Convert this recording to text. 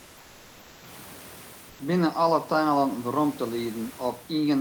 Binne alle talen werom te lieden op ien